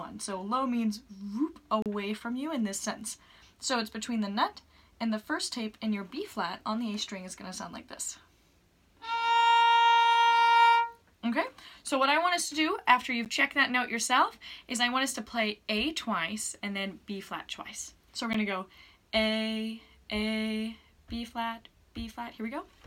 one. So low means whoop away from you in this sense. So it's between the nut and the first tape and your B flat on the A string is gonna sound like this. Okay, so what I want us to do after you've checked that note yourself is I want us to play A twice and then B flat twice. So we're gonna go A, A, B flat, B flat. Here we go.